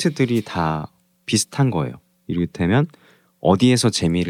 포인트들이 다 비슷한 거예요. 이를테면 어디에서 재미를